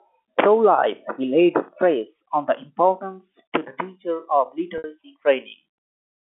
Through life, he laid stress on the importance to the teacher of literary training.